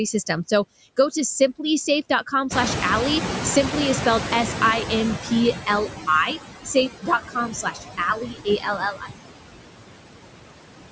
system. So go to simplisafe.com slash Allie. Simply is spelled S-I-M-P-L-I, safe.com slash Allie, A-L-L-I-E. You will get free free shipping